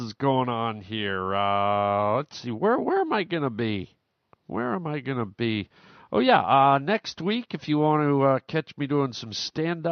is going on here. Uh, let's see where where am I gonna be? Where am I gonna be? Oh yeah, uh, next week if you want to uh, catch me doing some stand